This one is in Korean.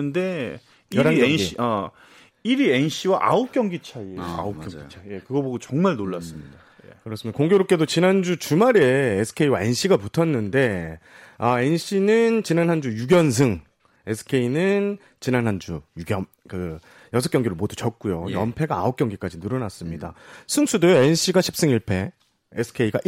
했는데 1위 NC 어, 1위 NC와 9경기 차이예요. 아, 9경기 차 예, 그거 보고 정말 놀랐습니다. 음. 예. 그렇습니다. 공교롭게도 지난주 주말에 SK와 NC가 붙었는데 아, NC는 지난 한 주 6연승, SK는 지난 한 주 6연 그 6경기를 모두 졌고요. 예. 연패가 9경기까지 늘어났습니다. 승수도요. NC가 10승 1패, SK가